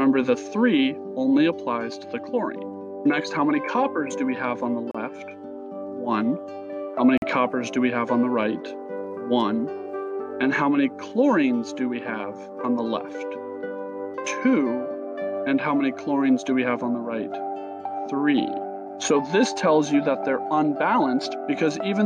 Remember, the three only applies to the chlorine. Next, how many coppers do we have on the left? One. How many coppers do we have on the right? One. And how many chlorines do we have on the left? Two. And how many chlorines do we have on the right? Three. So this tells you that they're unbalanced because even